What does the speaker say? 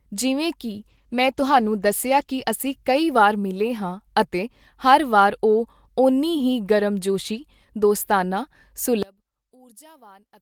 ਜਿਵੇਂ ਕਿ ਮੈਂ ਤੁਹਾਨੂੰ ਦੱਸਿਆ ਕਿ ਅਸੀਂ ਕਈ ਵਾਰ ਮਿਲੇ ਹਾਂ ਅਤੇ ਹਰ ਵਾਰ ਉਹ ਓਨੀ ਹੀ ਗਰਮ-ਜੋਸ਼ੀ, ਦੋਸਤਾਨਾ, ਸੁਲਭ, ਊਰਜਾਵਾਨ ਅਤੇ